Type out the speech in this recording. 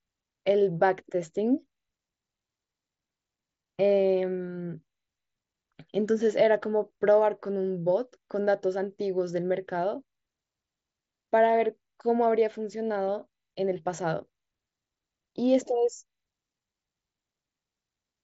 el backtesting. Em, entonces era como probar con un bot, con datos antiguos del mercado, para ver cómo habría funcionado en el pasado. Y esto es,